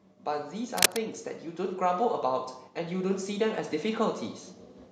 but these are things that you don't grumble about and you don't see them as difficulties